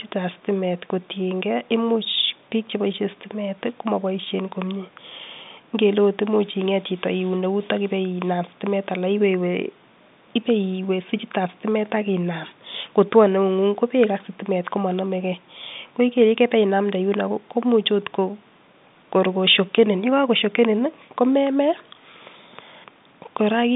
chechang stimet kotiyengee imuch bik cheboishen stimet tii komoboishen komie ngele ot imuch inget chiyo iun eut akipenam situmen ana ipewee swichit tab stimet ak inam kotwon eunguny , ko beek ak stimet komonomegee ko beek yekeinamde komuch ot koshokenin yekokoshokeni nii komemee. Koraa